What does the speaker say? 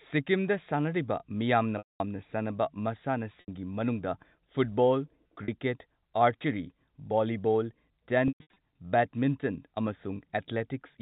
ꯁꯤꯛꯀꯤꯝꯗ ꯁꯥꯟꯅꯔꯤꯕ ꯃꯤꯌꯥꯝꯅ ꯄꯥꯝꯅ ꯁꯥꯟꯅꯕ ꯃꯁꯥꯟꯅꯁꯤꯡꯒꯤ ꯃꯅꯨꯡꯗ football, cricket, archery, volleyball, tennis, badminton, ꯑꯃꯁꯨꯡ ꯑꯦꯊꯂꯦꯇꯤꯛꯁ